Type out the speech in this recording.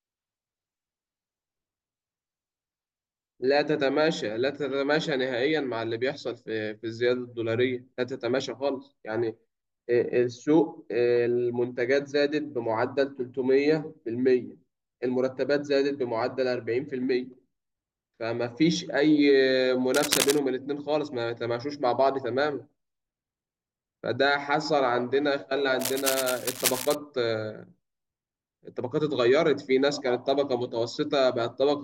لا تتماشى لا تتماشى نهائيا مع اللي بيحصل في في الزيادة الدولارية لا تتماشى خالص يعني آه، السوق آه، المنتجات زادت بمعدل 300% المرتبات زادت بمعدل 40% فما فيش أي آه، منافسة بينهم الاتنين خالص ما تماشوش مع بعض تماما فده حصل عندنا خلى عندنا الطبقات آه، الطبقات اتغيرت في ناس كانت طبقة متوسطة بقت طبقة